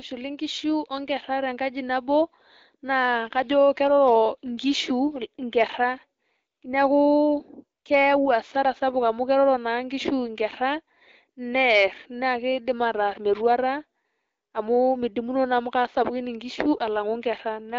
nkishu o nkerra te enkaji naboo naa kajo keroro nkishu nkerra neeku keau hasara sapuk amu keroro na nkishu nkerra neer naa keidim ataar metuatata amu meidumuno amu kaasapukini nkishu alaang'uu nkerra. Naa